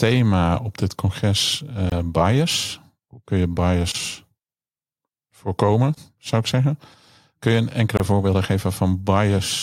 thema op dit congres bias. Hoe kun je bias voorkomen, zou ik zeggen. Kun je een enkele voorbeelden geven van bias